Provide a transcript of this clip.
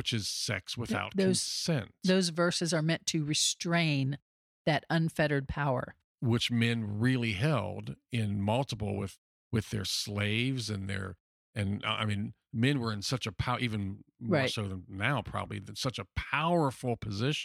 which is sex without Th- those, consent. Those verses are meant to restrain that unfettered power. Which men really held in multiple with with their slaves and their and uh, I mean men were in such a power even more right. so than now probably such a powerful position.